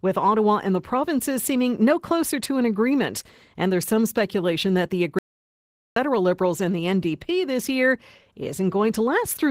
with Ottawa and the provinces seeming no closer to an agreement. And there's some speculation that the agreement federal Liberals and the NDP this year isn't going to last through